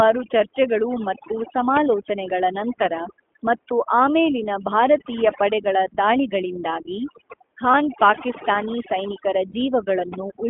ಚರ್ಚೆಗಳು ಮತ್ತು ಸಮಾಲೋಚನೆಗಳ ನಂತರ, ಮತ್ತು ಆಮೇಲಿನ ಭಾರತೀಯ ಪಡೆಗಳ ದಾಳಿಗಳಿಂದಾಗಿ, ಖಾನ್ ಪಾಕಿಸ್ತಾನಿ ಸೈನಿಕರ ಜೀವಗಳನ್ನು